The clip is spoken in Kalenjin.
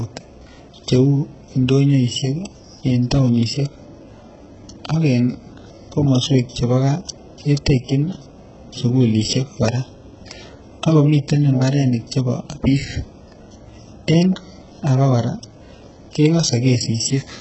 ketekchin tugun cheu ndonyoishek eng' taunisiek ak en komoswek chepo kaa ketekchin sugulishek akomiten imbarenik chepo piik en ako koraa kekase kesishek